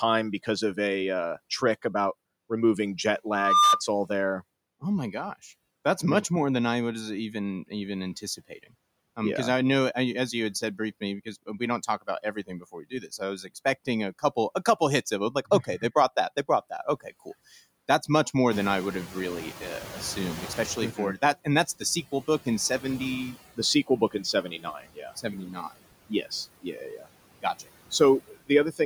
time because of a uh, trick about removing jet lag. That's all there. Oh my gosh, that's mm-hmm. much more than I was even even anticipating. Because um, yeah. I knew, as you had said briefly, because we don't talk about everything before we do this. I was expecting a couple, a couple hits of them. Like, okay, they brought that, they brought that. Okay, cool that's much more than I would have really uh, assumed, especially mm-hmm. for that. And that's the sequel book in 70. The sequel book in 79, yeah. 79. Yes. Yeah, yeah. Gotcha. So the other thing